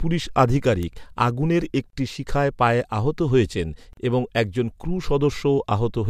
police আধিকারিক, আগুনের একটি শিখায় পায়ে আহত হয়েছেন এবং একজন ক্রু সদস্যও আহত